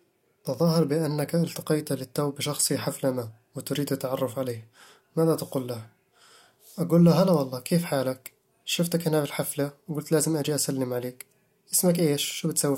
تظاهر بأنك التقيت للتو بشخص في حفلة ما، وتريد التعرف عليه. ماذا تقول له؟ أقول له: "هلا والله! كيف حالك؟ شفتك هنا في الحفلة وقلت لازم أجي أسلم عليك. اسمك إيش؟ وش بتسوي